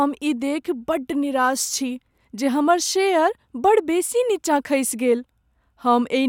ई देखि बड्ड निराश छी जे हमर शेयर बड़ बेसी नीचाँ खसि गेल। हम एहि